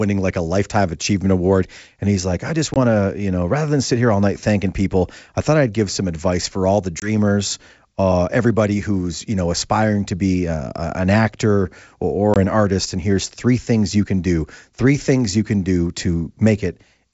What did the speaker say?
winning like a lifetime achievement award. And he's like, I just want to, you know, rather than sit here all night thanking people, I thought I'd give some advice for all the dreamers, uh, everybody who's, you know, aspiring to be uh, an actor or, or an artist. And here's three things you can do, three things you can do to make it